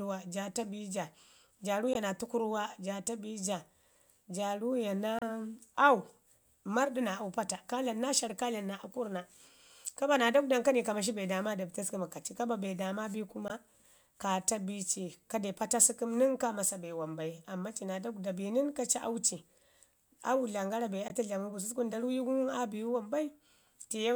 ja ta bi ja, ja ruuya naa tukurawa ja a bi ja. Ja ruuya na au, marɗu naa au pata, ka dlama naa shaa naa akurrna. Ka ba naa dagwdan ka ni ka mashi be dama da pataskəm ka ci, ka ba bedaman bin kuma ka ta bii ci, ka deu Pataskəm nən ka masa be wam bai amman ci naa dagwda bi nən ka ci au ci au dlamən gara be atu dlamu gususku nda rumi ngum aa biwu wam bai, tiye